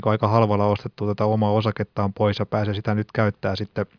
aika halvalla ostettua tätä omaa osakettaan pois ja pääsee sitä nyt käyttää sitten